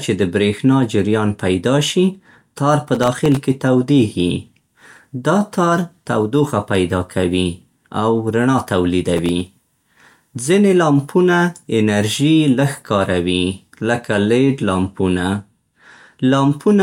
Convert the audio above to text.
چې د برېښنا جریان پيدا شي، تار په داخل کې تودېږي. دا تار تودوخه پيدا کوي او رڼا تولیدوي. ځینې لامپونه انرژي لږ کاروي لکه لېډ لامپونه. لامپونه